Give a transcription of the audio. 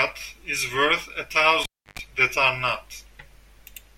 got is worth a thousand that are not.